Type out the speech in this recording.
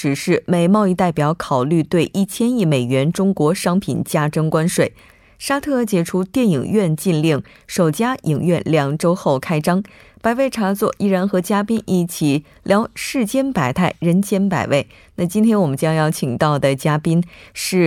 指示美贸易代表考虑对一千亿美元中国商品加征关税。沙特解除电影院禁令，首家影院两周后开张。百味茶座依然和嘉宾一起聊世间百态、人间百味。那今天我们将要请到的嘉宾是